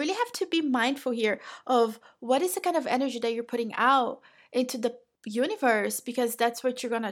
really have to be mindful here of what is the kind of energy that you're putting out into the universe because that's what you're going to